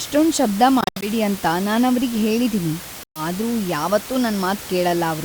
ಅಷ್ಟೊಂದ್ ಶಬ್ದ ಮಾಡ್ಬೇಡಿ ಅಂತ ನಾನವ್ರಿಗೆ ಹೇಳಿದೀನಿ, ಆದ್ರೂ ಯಾವತ್ತೂ ನನ್ಮಾತ್‌ ಕೇಳಲ್ಲ ಅವ್ರು.